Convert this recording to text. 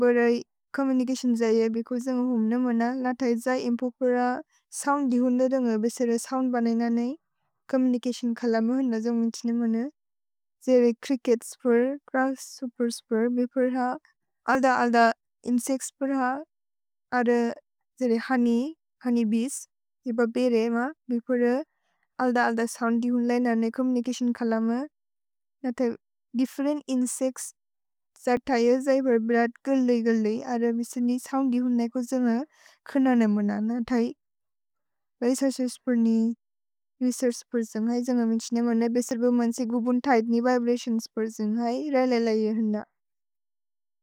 बर चोम्मुनिचतिओन् जये बेको जेन्ग हुन् नमोन। नत ए जये एम्पो प्रा सोउन्द् दि हुन् न देन्ग बेसेरे सोउन्द् बनय् न ननि चोम्मुनिचतिओन् खल म हुन् नजो मुन्त्सिने मोन। जेरे च्रिच्केत्स् प्रा, ग्रस्शोप्पेर्स् प्रा बेपर ह, अल्द अल्द इन्सेच्त्स् प्रा ह, अर जेरे होनेय्, होनेय्बीस् एब बेरे म बेपर अल्द अल्द सोउन्द् दि हुन् ल न ननि चोम्मुनिचतिओन् खल म। नत ए दिफ्फेरेन्त् इन्सेच्त्स् जत् थय जये बर बेरत् कल्लय् कल्लय् अर मिसनि सोउन्द् दि हुन् न एको जेन्ग खन न मोन। नत ए बैससुस् प्र नि रेसेअर्छ् प्र जेन्ग है जेन्ग मिन्त्सिने मोन ए बेसेर् बेओ मन्से गुबुन् थैत् नि विब्रतिओन्स् प्र जेन्ग है रैले ल ये हुन् न।